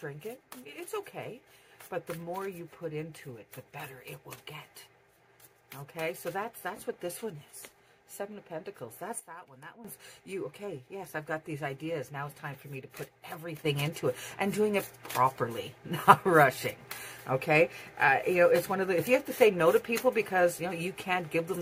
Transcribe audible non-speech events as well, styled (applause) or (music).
drink it. It's okay. But the more you put into it, the better it will get. Okay, so that's that's what this one is. Seven of Pentacles. That's that one. That one's you. Okay, yes, I've got these ideas. Now it's time for me to put everything into it and doing it properly, (laughs) not rushing. Okay, uh, you know, it's one of the, if you have to say no to people because, you know, you can't give them